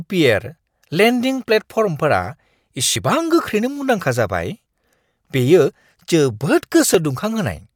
Lending प्लेटफर्मफोरा इसेबां गोख्रैनो मुंदांखा जाबाय, बेयो जोबोद गोसो दुंखांहोनाय!